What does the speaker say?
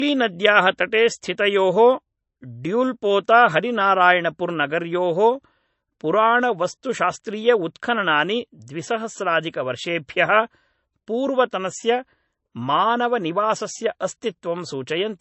हूग्लीनद्याः तटे स्थितयोः ड्यूल्पोताहरिनारायणपुर्नगरयोः पुराणवस्तुशास्त्रीयउत्खननानि द्विसहस्राधिकवर्षेभ्यः पूर्वतनस्य मानवनिवासस्य अस्तित्वं सूचयन्ति